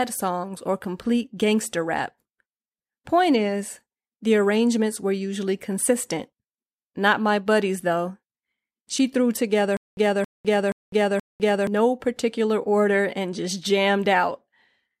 songs or complete gangster rap. Point is, the arrangements were usually consistent. Not my buddies, though. She threw together no particular order and just jammed out.